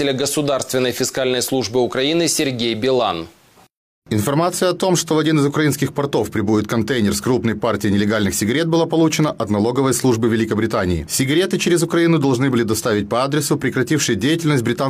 Государственной фискальной службы Украины Сергей Билан. Информация о том, что в один из украинских портов прибудет контейнер с крупной партией нелегальных сигарет, была получена от налоговой службы Великобритании. Сигареты через Украину должны были доставить по адресу прекратившей деятельность британской